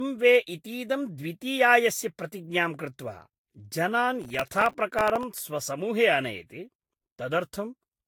M वे इतीदं द्वितीयायस्य प्रतिज्ञां कृत्वा जनान् यथाप्रकारं स्वसमूहे आनयति, तदर्थं